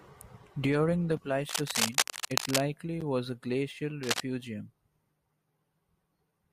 During the Pleistocene it likely was a glacial refugium.